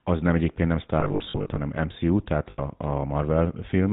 az nem egyébként nem Star Wars volt, hanem MCU, tehát a, a Marvel filmek,